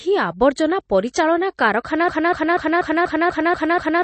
ଏହି ଆବର୍ଜନା ପରିଚାଳନା କାରଖାନାର କରିପାରୁ